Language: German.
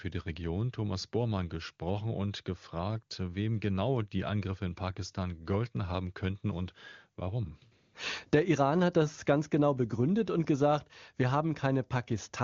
für die Region, Thomas Bormann, gesprochen und gefragt, wem genau die Angriffe in Pakistan gegolten haben könnten und warum. Der Iran hat das ganz genau begründet und gesagt, wir haben keine Pakistanis